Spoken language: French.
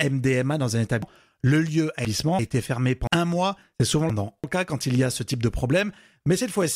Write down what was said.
MDMA dans un établissement. Le lieu a été fermé pendant un mois. C'est souvent le cas quand il y a ce type de problème. Mais cette fois-ci,